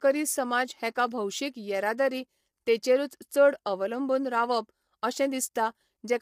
समाज हेका भौशीक येरादारी तेचेरूच चड अवलंबून रावप अशें दिसता जेका